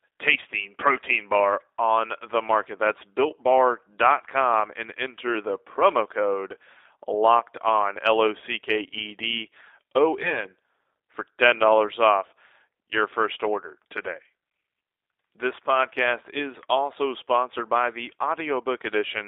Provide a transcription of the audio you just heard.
tasting protein bar on the market. That's builtbar.com and enter the promo code locked on L O C K E D O N for $10 off your first order today. This podcast is also sponsored by the audiobook edition